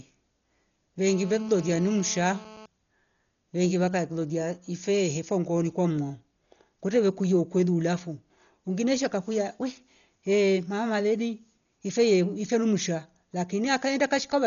vengi vebdolia nimusha yengi vaka kulolia ife hefo ngoni kwa mo, kute vekuye ukweli ulafo unginsha kakuya wee he mama lebi ifeye iferumusha lakini akaenda akashika